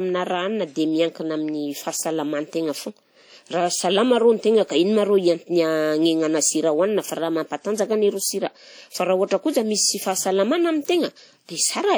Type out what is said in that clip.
amina raha hanina dia miankina amin'ny fahasalaman-tegna fô, raha salama arô ny tegna ka ino marô nia-ny agnena sira hohanina fa raha mampatanjaka arô sira, fa raha ohatra kosa misy sy fahasalama amy tegna dia sara